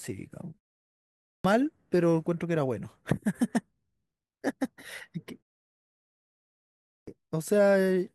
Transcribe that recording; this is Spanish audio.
cívica. mal, pero encuentro que era bueno. Es que, o sea, eh,